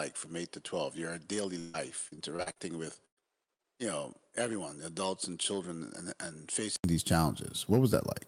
like from eight to twelve. Your daily life, interacting with, you know, everyone, adults and children, and, and facing these challenges. What was that like?